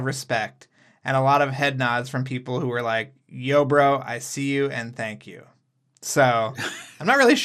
respect and a lot of head nods from people who were like, Yo, bro, I see you and thank you. So I'm not really